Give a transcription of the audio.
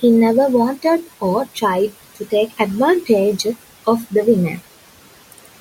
he never wanted to or tried to take advantage of the woman.